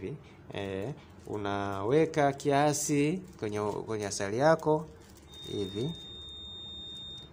e, unaweka kiasi kwenye, kwenye asali yako hivi